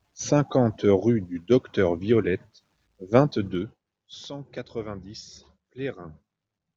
cinquante rue du Docteur Violette, vingt-deux, cent quatre-vingt-dix, Plérin